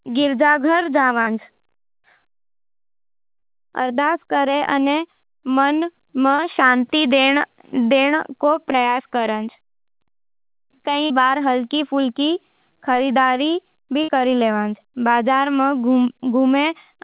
गिरजाघर जावै, अरदास करै अने मन ने शांति देण रो प्रयास करंज। कई बार, हलकी-फुल्की खरीददारी कर, बाजार में घूमै